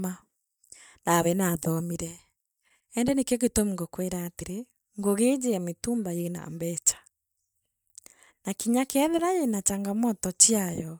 nawe naathomire indi nikio gitumi mg’ukwira atiri ngugiijiri ya mitumba yina mbecha na kinya kethira yina changamoto chiayo